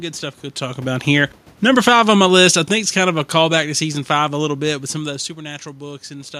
good stuff to talk about here. Number five on my list, I think it's kind of a callback to season five a little bit with some of those supernatural books and